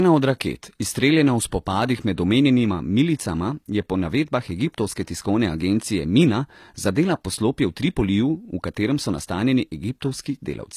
od raket, izstreljena v spopadih med omenjenima milicama, je po navedbah egiptovske tiskovne agencije Mina zadela poslopje v Tripoliju, v katerem so nastanjeni egiptovski delavci.